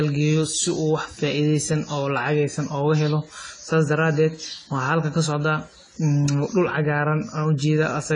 oo lagac ogahelo o waxa halka ujeda duul cagaran